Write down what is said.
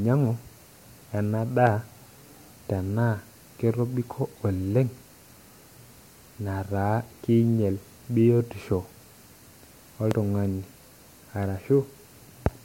anaa ketobiko oleng metaa keinyal biotisho oltungani ashu